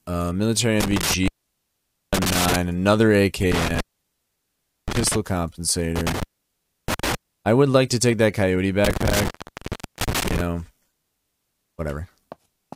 Uh, military another AKM, compensator. I would like to take that coyote know, whatever.